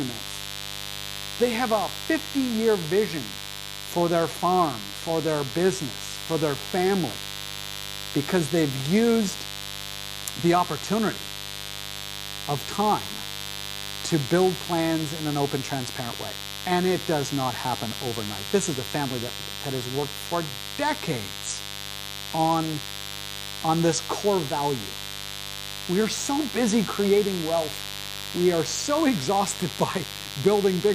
documents. They have a 50 year vision for their farm, for their business, for their family, because they've used the opportunity of time to build plans in an open, transparent way. And it does not happen overnight. This is a family that, that has worked for decades on, on this core value. We are so busy creating wealth. We are so exhausted by building bigger